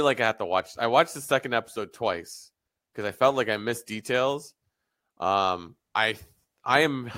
like I have to watch. I watched the second episode twice because I felt like I missed details. Um, I I am